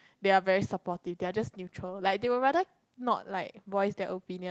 they are very supportive they are just neutral like they would rather not like voice their opinions